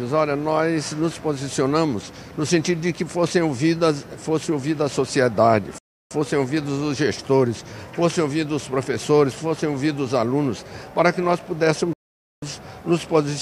provisória, nós nos posicionamos no sentido de que fossem ouvidas, fosse ouvida ouvida a sociedade, fossem ouvidos os gestores, fossem ouvidos os professores, fossem ouvidos os alunos, para que nós pudéssemos nos